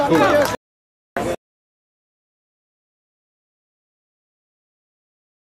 tam